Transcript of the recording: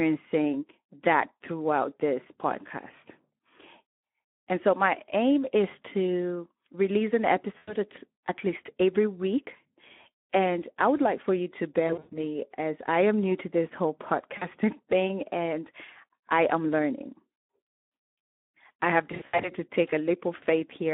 experiencing that throughout this podcast. And so, my aim is to release an episode at, at least every week. And I would like for you to bear with me as I am new to this whole podcasting thing and I am learning. I have decided to take a leap of faith here,